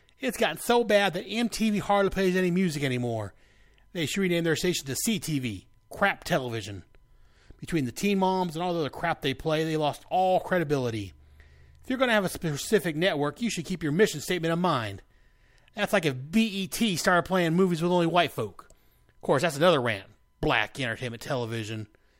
It's gotten so bad that MTV hardly plays any music anymore. They should rename their station to CTV, crap television. Between the Teen Moms and all the other crap they play, they lost all credibility. If you're going to have a specific network, you should keep your mission statement in mind. That's like if BET started playing movies with only white folk. Of course, that's another rant. Black Entertainment Television.